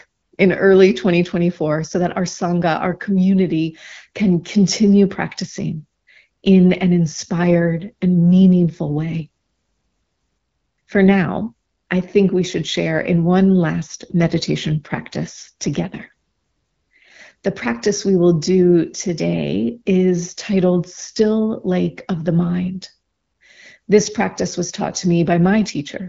in early 2024 so that our Sangha, our community, can continue practicing in an inspired and meaningful way. For now, I think we should share in one last meditation practice together. The practice we will do today is titled Still Lake of the Mind. This practice was taught to me by my teacher,